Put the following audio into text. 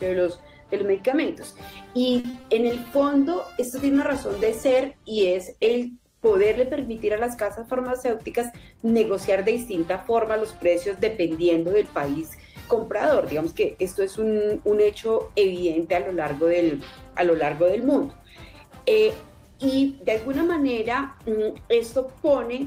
de los, de los medicamentos. Y en el fondo, esto tiene una razón de ser y es el poderle permitir a las casas farmacéuticas negociar de distinta forma los precios dependiendo del país comprador. Digamos que esto es un, hecho evidente a lo largo del, a lo largo del mundo. Eh, y de alguna manera mm, esto pone